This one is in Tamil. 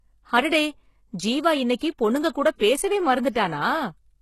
அடடே ஜீவா இன்னைக்கு பொண்ணுங்க கூட பேசவே மறந்துட்டானா!